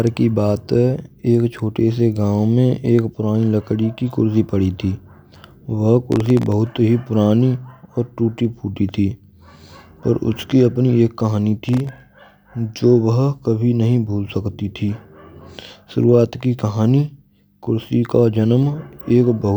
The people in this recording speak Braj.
ki baat ha ek chhote se gaon mein ek purani lakadi ki kursi padi thi. Waha kursi bahut hi purani aur tuti futi thi aur uski apni ek kahani thi jo vah kabhi nahin bhul sakti thi. Shurat ki khani kursi ka janm ek